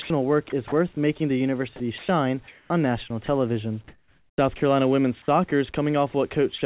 additional work is worth making the university shine on national television. South Carolina women's soccer is coming off what coach